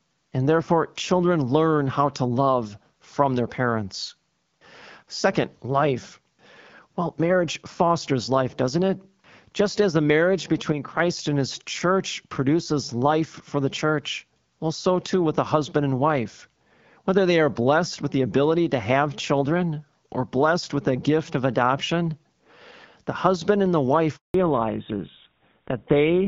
and therefore, children learn how to love from their parents. Second, life. Well, marriage fosters life, doesn't it? Just as the marriage between Christ and his church produces life for the church, well, so too with the husband and wife. Whether they are blessed with the ability to have children or blessed with the gift of adoption, the husband and the wife realizes that they,